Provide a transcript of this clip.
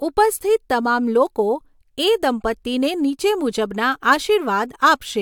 ઉપસ્થિત તમામ લોકો એ દંપતિને નીચે મુજબના આશીર્વાદ આપશે.